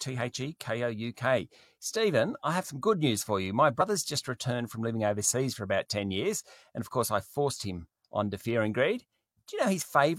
T-H-E-K-O-U-K. Stephen, I have some good news for you. My brother's just returned from living overseas for about 10 years, and of course I forced him onto Fear and Greed. Do you know his favourite